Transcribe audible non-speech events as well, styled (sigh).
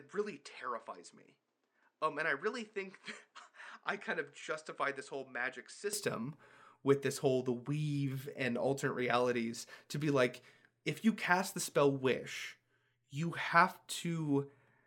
that really terrifies me. Um, and I really think (laughs) I kind of justified this whole magic system with this whole the weave and alternate realities to be like, if you cast the spell Wish, you have to